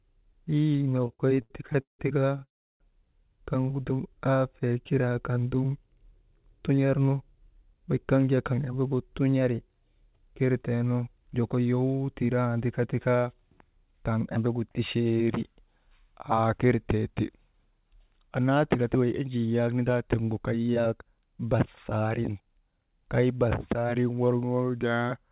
Yii nokoy tika kaŋgu dum aafee kiraa kaŋ tun̰arnu wey kaŋ jaa kaŋ jaa kaŋ embegu tun̰ari, kirtee nu joko yow tirandika taa, kaŋ embegu ticheeri aakir tee ti, annaa tika ti wey enjii yak nindaa tiŋgu wey kay yak basaarin, kay basaarin worŋoonu